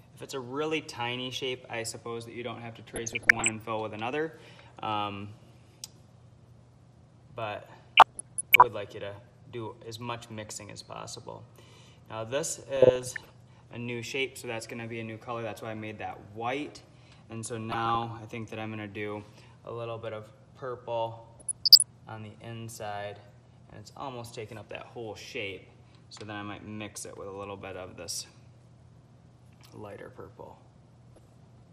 If it's a really tiny shape, I suppose that you don't have to trace with one and fill with another. Um, but I would like you to do as much mixing as possible. Now this is a new shape, so that's gonna be a new color. That's why I made that white. And so now I think that I'm gonna do a little bit of purple on the inside, and it's almost taking up that whole shape. So then I might mix it with a little bit of this lighter purple.